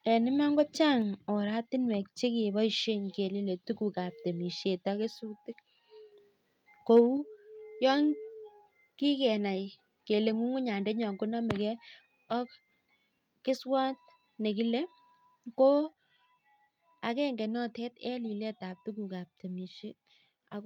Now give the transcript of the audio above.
Chang oratinwek chekebaishei kengemee tuguk ab temishet ak kesutik kouu yakikenai kelee kukunyat konamekei ak keswat nekilee ko akengee notok